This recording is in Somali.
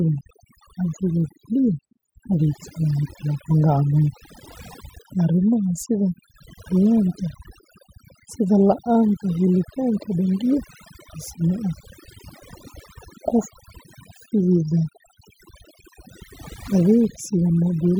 duwan adigoo kaliya adeegsanaya telefoon gacmeed. Arrimaha sida la’aanta helitaanka bangiyo rasmi ah, ku fididda adeegsiga moobilada